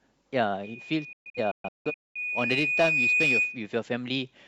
ya it feel ya cause on the day time you spend with your family